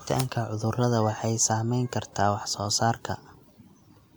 Jiritaanka cudurrada waxay saameyn kartaa wax soo saarka.